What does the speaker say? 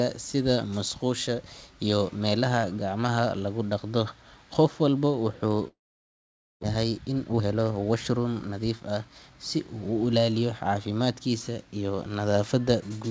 sida musqusha iyo meelaha gacmaha lagu dhaqdo. Qof walba wuxuu yahay in uu helo washroom nadiif ah si uu u ilaaliyo caafimaadkiisa iyo nadaafadda